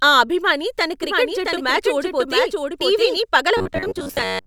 ఆ అభిమాని తన క్రికెట్ జట్టు మ్యాచ్ ఓడిపోతే టీవీని పగలగొట్టడం చూసాను.